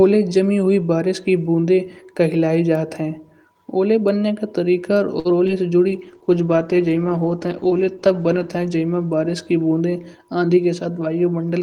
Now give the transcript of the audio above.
ओले जमी हुई बारिश की बूंदे कहलई जात हईं। ओले बन्ने का तरिका अउर ओले से जुड़ी कुछ बातें जइमा होत हईं। ओले तब बनत जै मा बारिश के बूंदे आँधी के साथ वायुमंडल